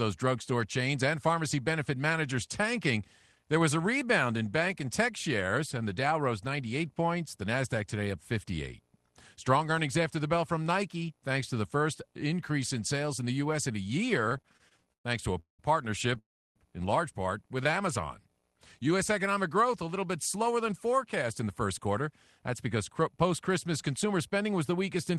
those drugstore chains and pharmacy benefit managers tanking, there was a rebound in bank and tech shares, and the Dow rose 98 points, the NASDAQ today up 58. Strong earnings after the bell from Nike, thanks to the first increase in sales in the U.S. in a year, thanks to a partnership, in large part, with Amazon. U.S. economic growth a little bit slower than forecast in the first quarter. That's because cr- post Christmas consumer spending was the weakest in